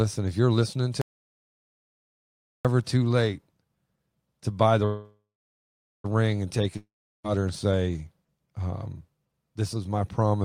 listen, if you're listening to never too late to buy the ring and take daughter and say, um, this is my promise